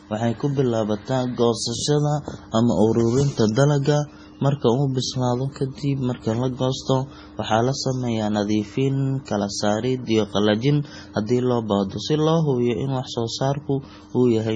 waxay ku bilaabataa goosashada ama ururinta dalagga marka uu bislaado. Ka dib marka la goosto, waxaa la sameeyaa nadiifin, kala saarid iyo qalajin haddii loo baahdo, si loo hubiyo in wax-soo-saarku uu yahay